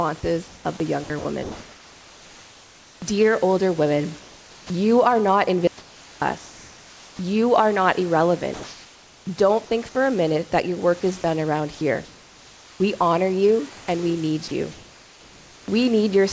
responses of the younger woman. Dear older women, you are not invisible us. You are not irrelevant. Don't think for a minute that your work is done around here. We honor you and we need you. We need your